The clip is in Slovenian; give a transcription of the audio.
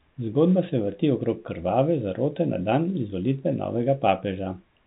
Zgodba se vrti okrog krvave zarote na dan izvolitve novega papeža.